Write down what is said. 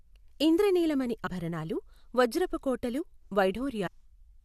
ఇంద్రనీలమణి ఆభరణాలు వజ్రపు కోటలు వైఢూర్యాలు